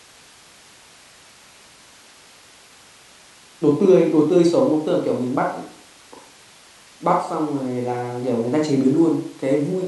đồ tươi đồ tươi sống không tức là kiểu mình bắt bắt xong rồi là kiểu người ta chế biến luôn cái vui